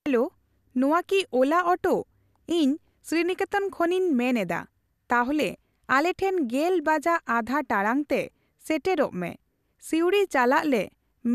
hello ᱱᱚᱣᱟ ᱠᱤ ᱳᱞᱟᱣ ᱳᱴᱚ ᱤᱧ ᱥᱤᱨᱤᱱᱤᱠᱮᱛᱚᱱ ᱠᱷᱚᱱᱤᱧ ᱢᱮᱱ ᱮᱫᱟ ᱛᱟᱦᱞᱮ ᱟᱞᱮ ᱴᱷᱮᱱ ᱜᱮᱞ ᱵᱟᱡᱟᱜ ᱟᱫᱷᱟ ᱴᱟᱲᱟᱝ ᱛᱮ ᱥᱮᱴᱮᱨᱚᱜᱢᱮ ᱥᱤᱣᱲᱤ ᱪᱟᱞᱟᱜ ᱞᱮ